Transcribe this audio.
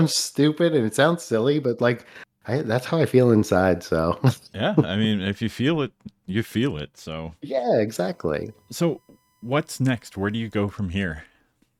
stupid and it sounds silly, but like I, that's how I feel inside. So, yeah, I mean, if you feel it, you feel it. So, yeah, exactly. So, what's next? Where do you go from here?